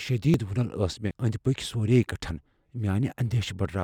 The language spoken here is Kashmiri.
شدید وُنل ٲس مے٘ اندۍ پكہۍ سورٗیہ كھٹان ، میٲنہِ اندیشہِ بڈراوان